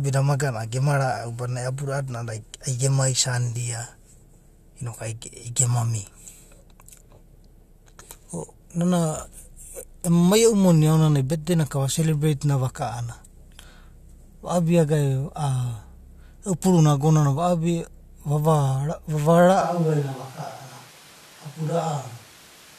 abida amaganai inida a’anana gema ra’au badinana aiabuda a’adina a’adada ai gema isa nida noku ai gem amia. ko mana ema mai e’u moni aonanai betdei naka ama selebreitina vaka a’anana e’u puru na ago nana va abia. va raau aina vaka a’anana a’a abuda.